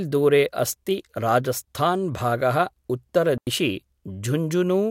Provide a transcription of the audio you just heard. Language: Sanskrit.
दूरे अस्ति राजस्थान्भागः उत्तरदिशि